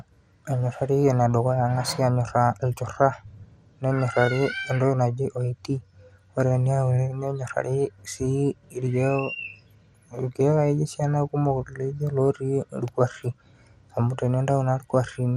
, ore enedukuya entoki naji oiti, nenyorari sii ilkeek akeyie esiana kumok ilkiperat